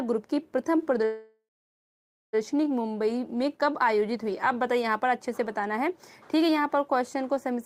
group की प्रथम प्रदर्शनी मुंबई में कब आयोजित हुई आप बताइए यहाँ पर अच्छे से बताना है ठीक है यहाँ पर क्वेश्चन को समझ